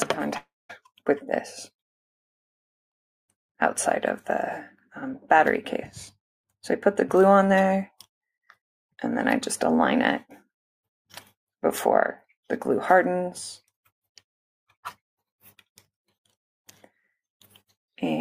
contact with this outside of the um, battery case. So I put the glue on there and then I just align it before the glue hardens.